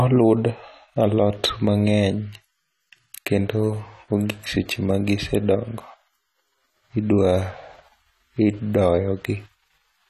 olud alot mang'eny kendo onge seche magisedongo idwa idoyogi